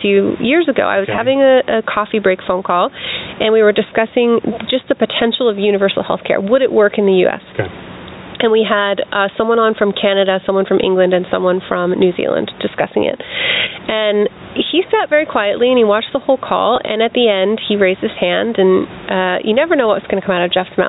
few years ago. I was okay. having a, a coffee break phone call, and we were discussing just the potential of universal health care. Would it work in the U.S.? Okay. And we had uh, someone on from Canada, someone from England, and someone from New Zealand discussing it. And he sat very quietly and he watched the whole call. And at the end, he raised his hand, and uh, you never know what's going to come out of Jeff's mouth.